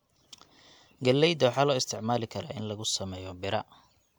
Galleyda waxaa loo isticmaali karaa in lagu sameeyo bira.